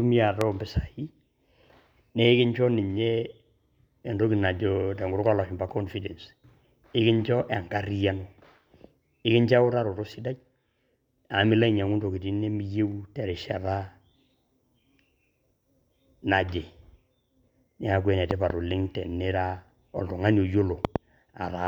enkitumiata oo mpisai naa ekincho ninye entoki najo tenkutuk oo lashumpa confidence ekincho enkariyiano. Ekincho eutaroto sidai amu milo ainyiang`u ntokitin nimiyieu terishata naje. Niaku enetipat oleng tenira oltung`ani oyiolo